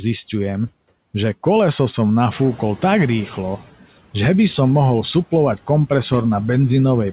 zistujem, že koleso som nafúkol tak rýchlo, že by som mohol suplovať kompresor na benzínovej